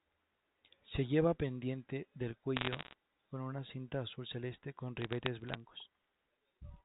Se lleva pendiente del cuello con una cinta azul celeste con ribetes blancos.